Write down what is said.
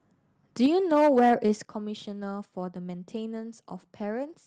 do you know where is Commissioner for the Maintenance of Parents